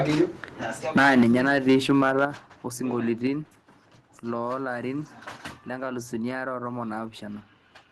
naa ninye natii shumata osinkoliotin xtoo larin le nkalusuni are o tomon o napishana